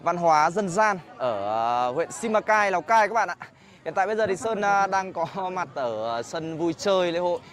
văn hóa dân gian ở à, huyện simacai lào cai các bạn ạ Hiện tại bây giờ thì Sơn à, đang có mặt ở sân vui chơi lễ hội